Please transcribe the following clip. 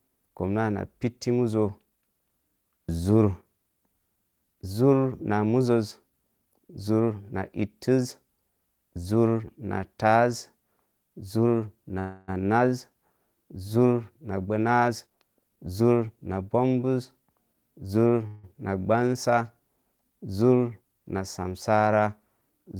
koma nā pihi muz zur, zur na muzoz, zur nā, həkə zur nā təz, zur nā naz zur na gbanaz, zur nā banbuz zur na gbansa, zur